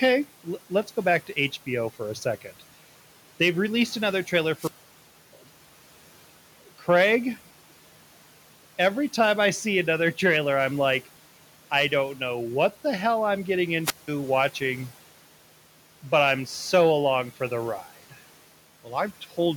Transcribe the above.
Okay, L- let's go back to HBO for a second. They've released another trailer Craig, every time I see another trailer, I'm like, I don't know what the hell I'm getting into watching, but I'm so along for the ride. Well, I've told